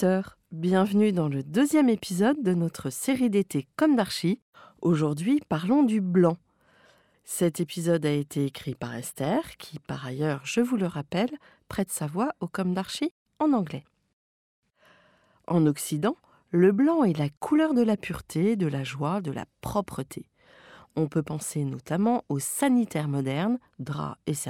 auditeurs, bienvenue dans le deuxième épisode de notre série d'été comme d'Archie. Aujourd'hui parlons du blanc. Cet épisode a été écrit par Esther, qui par ailleurs, je vous le rappelle, prête sa voix au comme d'Archie en anglais. En Occident, le blanc est la couleur de la pureté, de la joie, de la propreté. On peut penser notamment aux sanitaires modernes, draps et